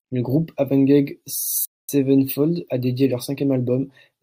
Le groupe Avenged Sevenfold a dédié leur cinquième album,